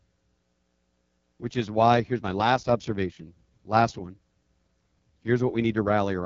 which is why here's my last observation, last one. Here's what we need to rally